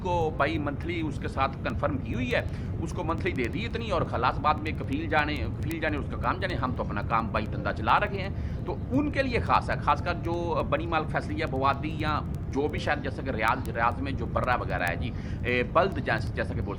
को भाई मंथली उसके साथ कन्फर्म की हुई है उसको मंथली दे दी इतनी और खलास बाद में कफील जाने कफील जाने उसका काम जाने हम तो अपना काम भाई धंधा चला रहे हैं तो उनके लिए खास है खासकर जो बनी माल फैसली या बवादी या जो भी शायद जैसा कि रियाज रियाज में जो बर्रा वगैरह है जी बल्द जैसा कि बोल